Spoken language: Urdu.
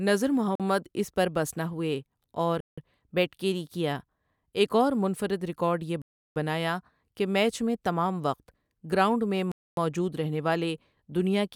نزر محمد اس پر بس نہ ہوئے اور بیٹ کیری کیا ایک اور منفرد ریکارڈ یہ بنایا کہ میچ میں تمام وقت گرانڈ میں موجود رہنے والے دنیا